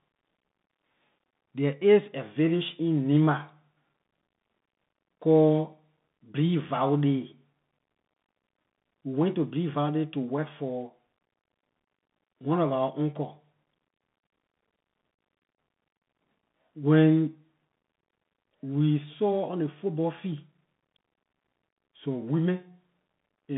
there is a village in nimba called blevahundi we went to blevahundi to work for one of our uncle when we saw on ley football field some women